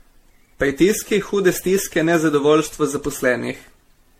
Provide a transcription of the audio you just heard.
Pritiski, hude stiske, nezadovoljstvo zaposlenih.